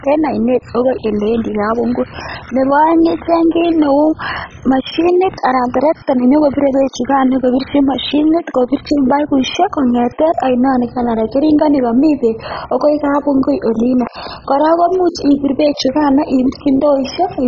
en ainet okoi eleendi kabungui Nebo aeng ichen kit Neu mashinit anan terekta nenyokoine bek chukan kobirchi mashinit ak baibushek en ainon nikan ak nikamii bek akoi kabungui Olin koraa komuch ibir bek chugano ibirchi indoishek